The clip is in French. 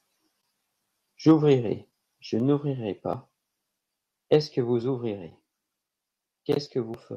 J'ouvrirai, je n'ouvrirai pas, est-ce que vous ouvrirez, qu'est-ce que vous ferez.